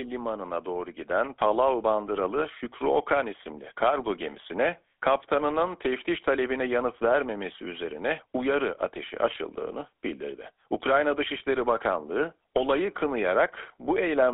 Limanı'na doğru giden Palau bandıralı Şükrü Okan isimli kargo gemisine kaptanının teftiş talebine yanıt vermemesi üzerine uyarı ateşi açıldığını bildirdi. Ukrayna Dışişleri Bakanlığı olayı kınayarak bu